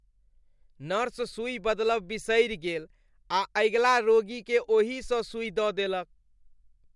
Nurse सुई बदलब बिसरी गेल आ अगिला रोगीकेँ ओही स सुई द देलक।